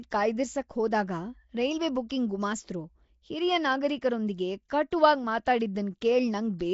ಕಾಯ್ದಿರ್ಸಕ್ಕೆ ಹೋದಾಗ railway booking ಗುಮಾಸ್ತರು ಹಿರಿಯ ನಾಗರಿಕರೊಂದಿಗೆ ಕಟುವಾಗ್ ಮಾತಾಡಿದ್ದನ್ ಕೇಳ್ ನಂಗ್